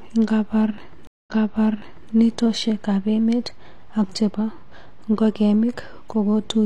eng kaborjinoshek ab emet ak chebo ngokemik kokotuyokei